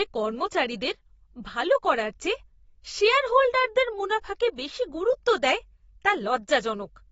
কর্মচারীদের ভাল করার চেয়ে শেয়ারহোল্ডারদের মুনাফাকে বেশি গুরুত্ব দেয় তা লজ্জাজনক।